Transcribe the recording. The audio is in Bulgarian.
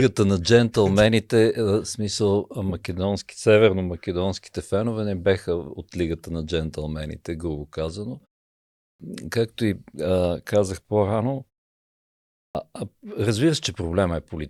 Лигата на джентълмените, е, в смисъл македонски, северно-македонските фенове не беха от Лигата на джентълмените, грубо казано. както и а, казах по-рано, а, разбира се, че проблема е